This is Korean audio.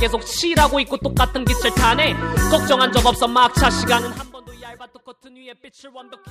계속 칠하고 있고 똑같은 기차를 타네 걱정한 적 없어 막차 시간은 한 번도 얇아던 커튼 위에 빛을 완벽히